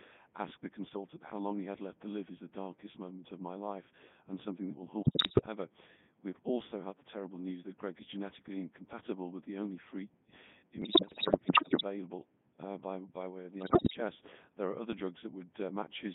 ask the consultant how long he had left to live is the darkest moment of my life and something that will haunt me forever. We've also had the terrible news that Greg is genetically incompatible with the only free immunotherapy drug available uh, by, by way of the NHS. There are other drugs that would uh, match his